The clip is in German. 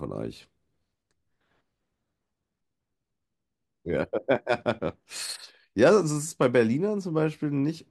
von euch. Ja. Ja, das ist bei Berlinern zum Beispiel nicht